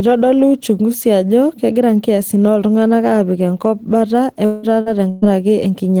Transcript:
Eitodolu uchungusi ajo kegira nkiasin ooltunak aapik enkop bata emutata tenkaraki enkinyialata